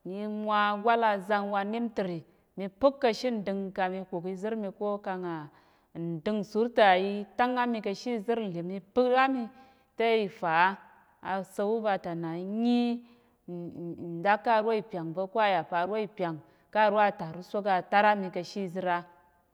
mi mo agwal azang wa nimtree mi pək kashin nding kami kuk izir miko kang a ndingsur ta itang ami ka̱shizir nlim ipək ami te ifa a asowu vatana nyi nɗak ka rwa ipyang va̱ ko ayapa̱ arwa ipyang ka rwa atakrusok atar ami kishizir a